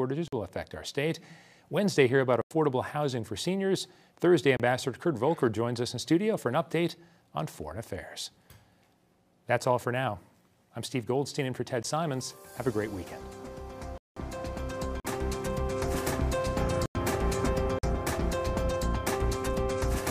shortages will affect our state. Wednesday, hear about affordable housing for seniors. Thursday, Ambassador Kurt Volker joins us in studio for an update on foreign affairs. That's all for now. I'm Steve Goldstein in for Ted Simons. Have a great weekend.